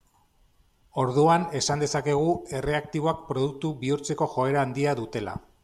Orduan, esan dezakegu, erreaktiboak produktu bihurtzeko joera handia dutela.